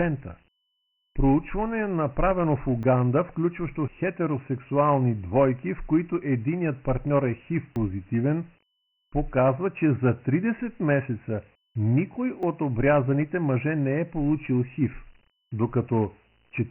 Проучване направено в Уганда, включващо хетеросексуални двойки, в които единият партньор е ХИВ позитивен, показва, че за 30 месеца – никой от обрязаните мъже не е получил хив, докато